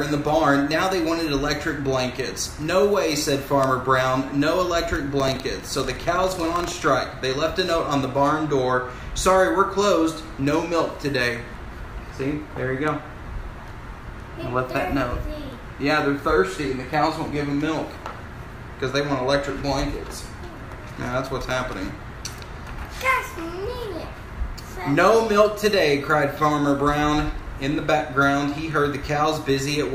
in the barn, now they wanted electric blankets. No way, said Farmer Brown, no electric blankets. So the cows went on strike. They left a note on the barn door Sorry, we're closed, no milk today. See, there you go. I left that note. Yeah, they're thirsty and the cows won't give them milk because they want electric blankets. Now that's what's happening. That's me. No milk today, cried Farmer Brown. In the background, he heard the cows busy at